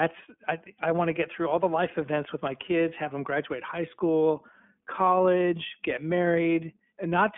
that's I I want to get through all the life events with my kids, have them graduate high school, college, get married, and not